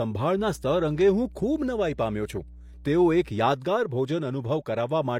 સંભાળના સ્તર અંગે હું ખૂબ નવાઈ પામ્યો છું, તેઓ એક યાદગાર ભોજન અનુભવ કરાવવા